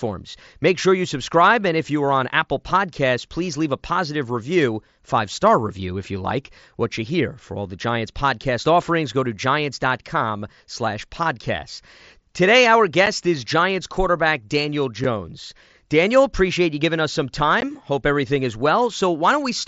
platforms. Make sure you subscribe, and if you are on Apple Podcasts, please leave a positive review five star review if you like what you hear for all the giants podcast offerings go to giants.com slash podcasts today our guest is giants quarterback daniel jones Daniel, appreciate you giving us some time. Hope everything is well. So, why don't we